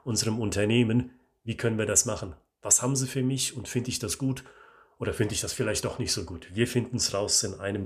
unserem Unternehmen? Wie können wir das machen? Was haben Sie für mich und finde ich das gut oder finde ich das vielleicht doch nicht so gut? Wir finden es raus in einem